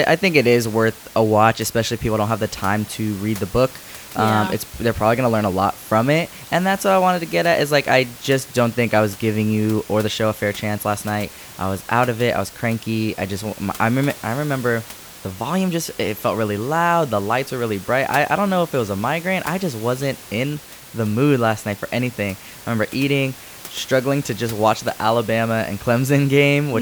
I, think it is worth a watch, especially people don't have the time to read the book. Um, yeah. it's they're probably going to learn a lot from it, and that's what I wanted to get at. Is like I just don't think I was giving you or the show a fair chance last night. I was out of it. I was cranky. I just I remember I remember the volume just it felt really loud the lights were really bright I, I don't know if it was a migraine i just wasn't in the mood last night for anything i remember eating struggling to just watch the alabama and clemson game which